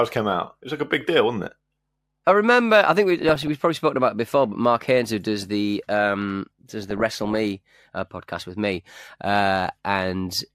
came out? It was like a big deal, wasn't it? I remember. I think we actually, we've probably spoken about it before, but Mark Haynes, who does the um, does the Wrestle Me uh, podcast with me, uh, and